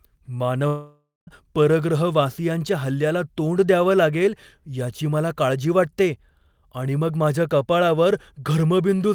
मानवजातीला परग्रहवासियांच्या हल्ल्याला तोंड द्यावं लागेल याची मला काळजी वाटते आणि मग माझ्या कपाळावर घर्मबिंदू